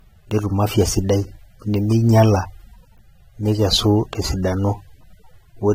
netum afya sidai, niminyala. Nikesu tesidano.